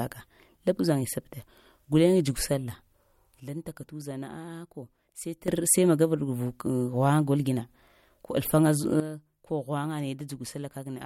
kaka lab uzaŋ sab-ɗe guleŋe dzug sallah, zləŋtaka tu uzaŋna a'a ko sai tar sai magab'ɗ vukəŋ ghwaŋa gol gina ko alfaŋa, ko ghwaŋa naye da dzuguɗ sallahna